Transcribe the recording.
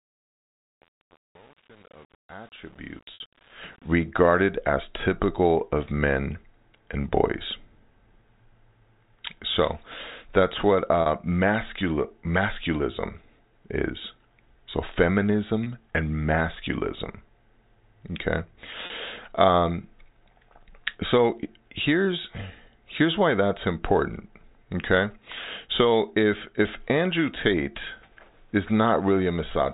to or promotion of attributes regarded as typical of men and boys. So that's what uh, mascul- masculism is. So feminism and masculism. Okay. Um, so here's here's why that's important. Okay. So if if Andrew Tate is not really a